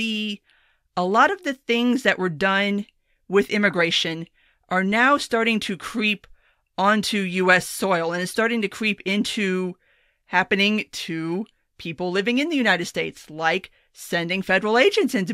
see a lot of the things that were done with immigration are now starting to creep onto US soil and it's starting to creep into happening to people living in the United States, like sending federal agents into